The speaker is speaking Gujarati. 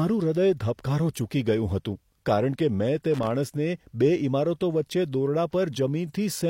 મારું હૃદય ધબકારો ચૂકી ગયું હતું, કારણ કે મેં તે માણસને બે ઇમારતો વચ્ચે દોરડા પર જમીનથી